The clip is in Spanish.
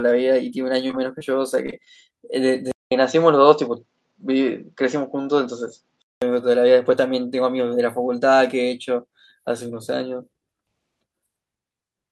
la vida y tiene un año menos que yo, o sea que eh, de- desde que nacimos los dos, tipo, vi- crecimos juntos, entonces somos amigos de toda la vida. Después también tengo amigos de la facultad que he hecho hace unos años.